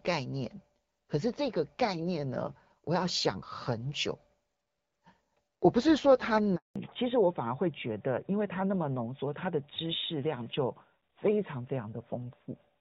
概念，可是这个概念呢，我要想很久。我不是说它难，其实我反而会觉得，因为它那么浓缩，它的知识量就非常非常的丰富。